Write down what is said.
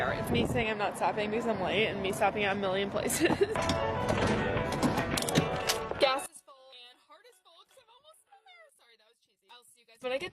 Jared. Me saying I'm not stopping because I'm late and me stopping at a million places. gas is full and heart is full because I'm almost there. Sorry, that was cheesy. I'll see you guys when I get